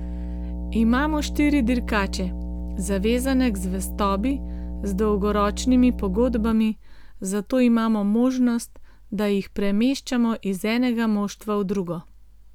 Imamo štiri dirkače, zavezane k zvestobi z dolgoročnimi pogodbami, zato imamo možnost, da jih premeščamo iz enega moštva v drugo.